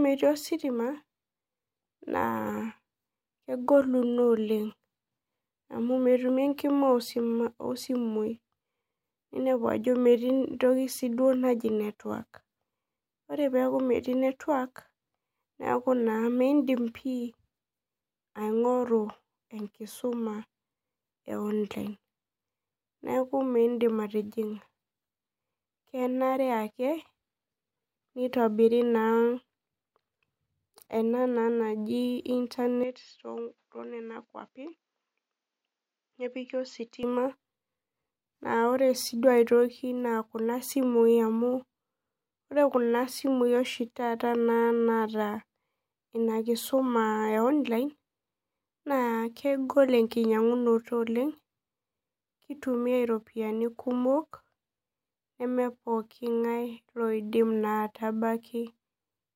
metii ositima na kegolu oleng metumi enkima osimui ninepu metii entoki naji network ore peaku metii network neaku midim pii aingoru enkisuma e online neaku mindim atijinga kenare ake nitobiri na ena naji internet tonona kwapi nepiki ositima na ore si aitoki na kujabsimui amu ore kuna sikui oshi taata naata inakisuma na kegol oleng kitumiai ropiyani kumok namaa pokki ngae loidim naa atabaki